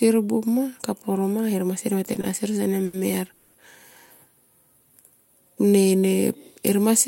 sier buop ma kapuru ma. E her masier me tenasier sene mer ne, ne hermasier